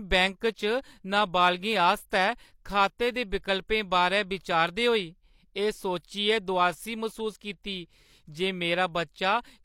bank च नाबालगें आस्तै खाते दे विकल्पें बारै बिचारदे होई एह् सोचियै दुआसी मसूस कीती जे मेरा बच्चा